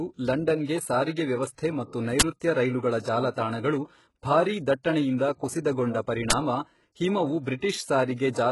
ಲಂಡನ್ಗೆ ಸಾರಿಗೆ ವ್ಯವಸ್ಥೆ ಮತ್ತು ನೈಋತ್ಯ ರೈಲುಗಳ ಜಾಲತಾಣಗಳು ಭಾರೀ ದಟ್ಟಣೆಯಿಂದ ಕುಸಿತಗೊಂಡ ಪರಿಣಾಮ ಹಿಮವು ಬ್ರಿಟಿಷ್ ಸಾರಿಗೆ